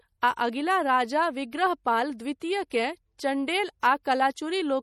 आ अगिला राजा विग्रहपाल द्वितीयकेँ चण्डेल आ कलाचुरी